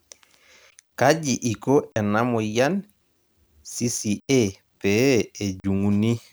kaji iko ena moyian CCA pee ejung'uni?